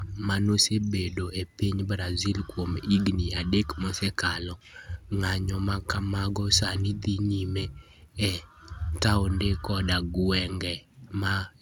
ma nosebedoe e piny Brazil kuom higini adek mosekalo, ng'anyo ma kamago sani dhi nyime e taonde koda gwenge ma